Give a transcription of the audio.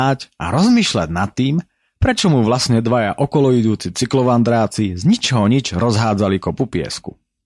stáť a rozmýšľať nad tým, Prečo mu vlastne dvaja okoloidúci cyklovandráci z ničoho nič rozhádzali kopu piesku?